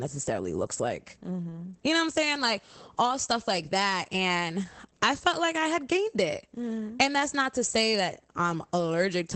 necessarily looks like mm-hmm. you know what i'm saying like all stuff like that and i felt like i had gained it mm-hmm. and that's not to say that i'm allergic to